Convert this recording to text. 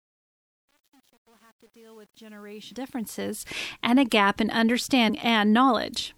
However, their relationship will have to deal with generational differences and a gap in understanding and knowledge.